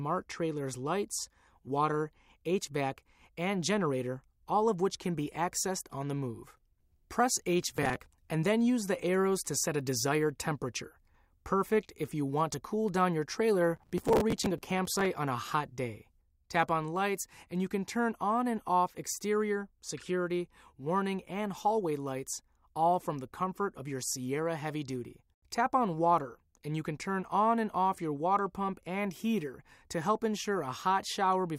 smart trailer's lights, water, HVAC, and generator, all of which can be accessed on the move. Press HVAC and then use the arrows to set a desired temperature. Perfect if you want to cool down your trailer before reaching a campsite on a hot day. Tap on lights and you can turn on and off exterior, security, warning, and hallway lights, all from the comfort of your Sierra Heavy Duty. Tap on water and you can turn on and off your water pump and heater to help ensure a hot shower